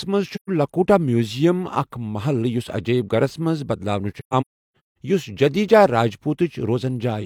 منٛز لکھوٹا میوزیم اکھ محل یُس عجٲئب گرس منٛز بَدلاونہٕ چھُ آمُت یُس جدیجا راجپوتٕچ روزَن جاۓ